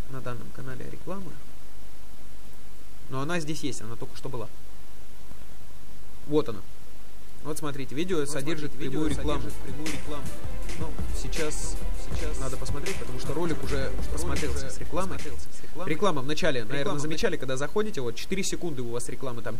на данном канале реклама, но она здесь есть, она только что была. Вот она. Вот смотрите, видео содержит прямую рекламу. Ну, сейчас надо посмотреть, потому что ролик уже посмотрелся с рекламой. Реклама в начале, наверное, замечали, когда заходите, вот 4 секунды у вас рекламы, там